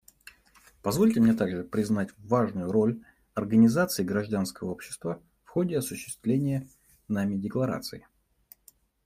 Позвольте мне также признать важную роль организаций гражданского общества в ходе осуществления нами Декларации.